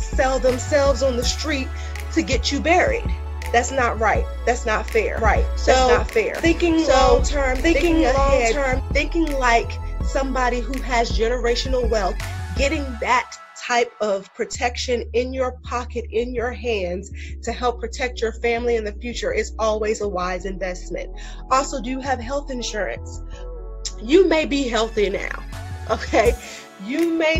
sell themselves on the street to get you buried. That's not right. That's not fair. So, thinking long term, thinking ahead, thinking like somebody who has generational wealth, getting that type of protection in your pocket, in your hands, to help protect your family in the future is always a wise investment. Also, do you have health insurance? You may be healthy now, okay? You may